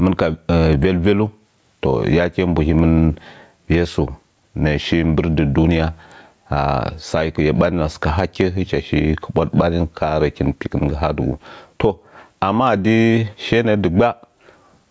hɨmɨnka velvel toh yake mbuhim yeso nə'ə shi mbərdɨ duniya a sayekiye ɓarin asɨkə hake hɨcha shi kebwadɨ ɓarin kaa rəkən pikɨn nggɨ haadɨgu toh amma adi ishye nəꞌə dɨgba